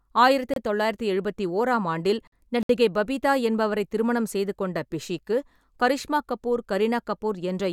ஆயிரத்து தொள்ளாயிரத்து எழுபத்தி ஓராம் ஆண்டில் நடிகை பபிதா என்பவரை திருமணம் செய்து கொண்ட பிஷிக்கு கரீஷ்மா கபூர், கரீனா கபூர் என்ற